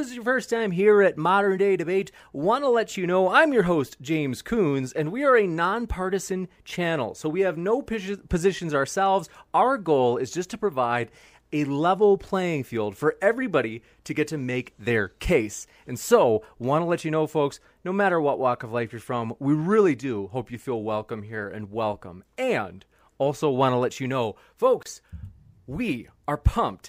this is your first time here at Modern Day Debate, want to let you know I'm your host, James Coons, and we are a nonpartisan channel. So we have no positions ourselves. Our goal is just to provide a level playing field for everybody to get to make their case. And so, want to let you know, folks, no matter what walk of life you're from, we really do hope you feel welcome here and welcome. And also, want to let you know, folks, we are pumped.